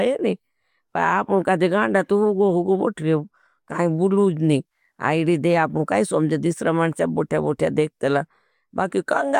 भाई है नहीं पर आपनों कादे गांडा तो हुगो हुगो बोठ रहे हो। काई बुलूज नहीं आईडी दे आपनों काई सोम्जे, दिसरा मांचे बोठे बोठे देख तला, बाकिन कंगारु